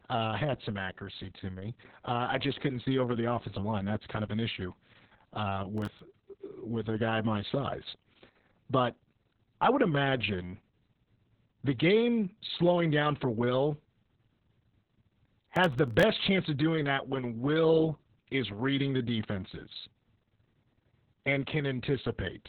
Uh, had some accuracy to me. Uh, I just couldn't see over the offensive line. That's kind of an issue uh, with with a guy my size. But I would imagine the game slowing down for Will has the best chance of doing that when Will is reading the defenses and can anticipate.